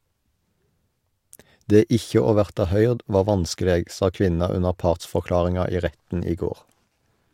Det ikkje å verta høyrd var vanskeleg, sa kvinna under partsforklaringa i retten i går.